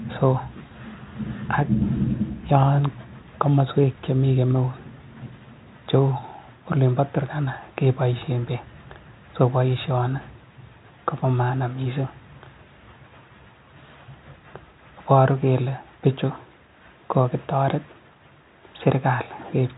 ak kamaswek alak chemi kemeut cheu olimbo Turkana kepoishen beek. So boisioni kobo maana mising, iporu kole biichu kokakitoret serikali eng beek